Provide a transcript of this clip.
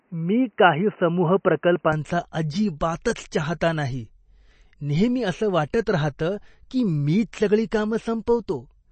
मी काही समूह प्रकल्पांचा अजिबातच चाहता नाही, नेहमी असं वाटत राहतं की मीच सगळी कामं संपवतो.